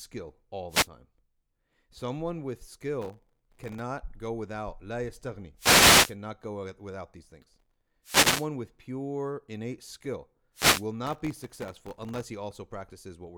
skill all the time. Someone with skill cannot go without. La yastaghni. He cannot go without these things. Someone with pure innate skill will not be successful unless he also practices what we're